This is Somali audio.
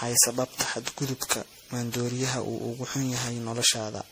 maxay sababta xadgudubka maandooriyaha uu ugu xun yahay noloshaada?